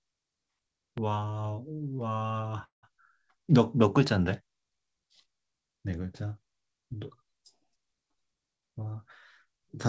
와, 와. 몇, 몇 글자인데? 네 글자? 너- 와. 다,